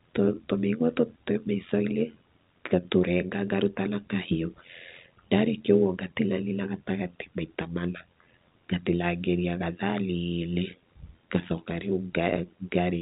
tũmĩigua tũtũ twĩ mĩico-inĩ, ngatũrenga ngaruta na kahiũ. ndarĩkia ũguo ngatinania na gatagatĩ maita mana, ngatinangĩria gathani-inĩ, ngacoka rĩu ngarĩa.